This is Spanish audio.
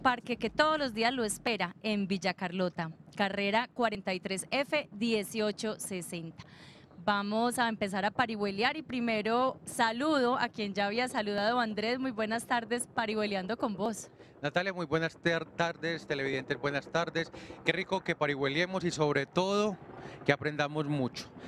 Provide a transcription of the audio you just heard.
parque que todos los días lo espera en Villa Carlota, carrera 43F 1860 vamos a empezar a parihuelear y primero saludo a quien ya había saludado Andrés. Muy buenas tardes, parihueleando con vos. Natalia, muy buenas tardes, televidentes, buenas tardes. Qué rico que parihueliemos y sobre todo que aprendamos mucho.